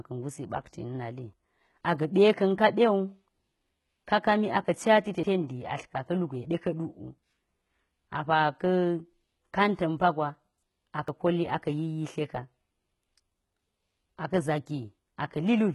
ka̱ ngusi ɓakti na̱ nali, a ga̱ ɓe ka̱n ka ɓo wu, ka kami a ka̱ cati te ten dii atl ka ka̱ lu gwe ɗe ka̱ ɗuk wu, a pa ka̱ kan ta̱mpa gwa a ka̱ yiyyitle ka, a ka̱ zaki a ka̱ li lubi